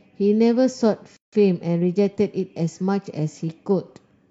he never sought fame and rejected it as much as he could